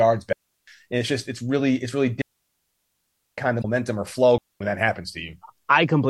yards back. And it's just, it's really, it's really kind of momentum or flow when that happens to you. I completely